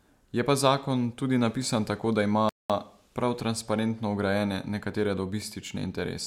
Je pa zakon tudi napisan tako, da ima prav transparentno vgrajene nekatere lobistične interese.